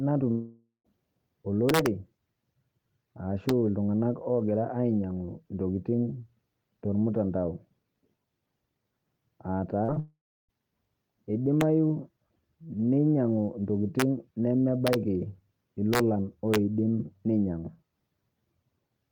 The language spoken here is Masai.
natumiito olorere ashuu ltung'anak ogiraa anyang'u ntokitin to lmtandao. Aata eidimayu nenyang'u ntokitin nemebakii elolang' oidiim nenyang'u,